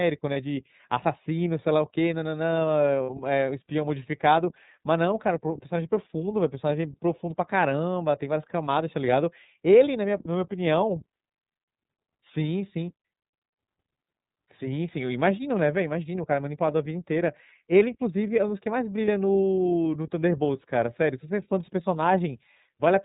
genérico, né? De assassino, sei lá o quê, nananã, é, é, um espião modificado. Mas não, cara, pro- personagem é profundo, velho. Personagem profundo pra caramba, tem várias camadas, tá ligado? Ele, na minha, na minha opinião. Sim, sim. Sim, sim. Eu imagino, né, velho? Imagino, o cara é manipulado a vida inteira. Ele, inclusive, é um dos que mais brilha no, no Thunderbolts, cara. Sério, se você é fã desse personagem, vale a